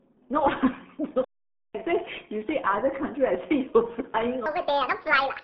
no no say you say other country I say you flying over there ah not fly lah